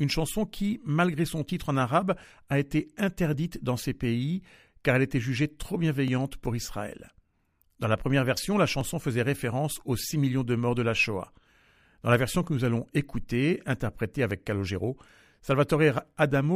une chanson qui, malgré son titre en arabe, a été interdite dans ces pays car elle était jugée trop bienveillante pour Israël. Dans la première version, la chanson faisait référence aux 6 millions de morts de la Shoah. Dans la version que nous allons écouter, interprétée avec Calogero, Salvatore Adamo